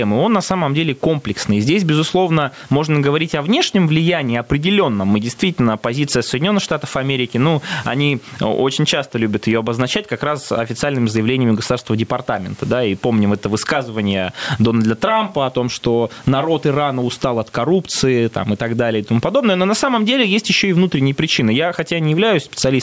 он на самом деле комплексный. Здесь, безусловно, можно говорить о внешнем влиянии определенном. И действительно, позиция Соединенных Штатов Америки, ну, они очень часто любят ее обозначать как раз официальными заявлениями государственного департамента. Да? И помним это высказывание Дональда Трампа о том, что народ Ирана устал от коррупции там, и так далее и тому подобное. Но на самом деле есть еще и внутренние причины. Я, хотя не являюсь специалистом